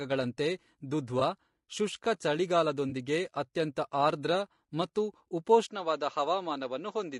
ಭಾಗಗಳಂತೆ, ದುಧ್ವಾ ಶುಷ್ಕ ಚಳಿಗಾಲದೊಂದಿಗೆ ಅತ್ಯಂತ ಆರ್ದ್ರ ಮತ್ತು ಉಪೋಷ್ಣವಾದ ಹವಾಮಾನವನ್ನು ಹೊಂದಿದೆ.